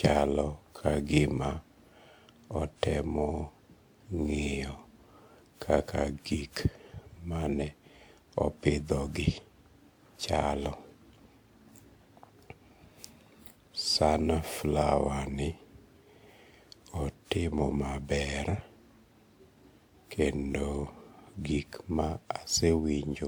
chalo ka gima otemo ng'iyo kaka gik mane opidhogi chalo, sunflower ni otimo maber kendo gik ma asewinjo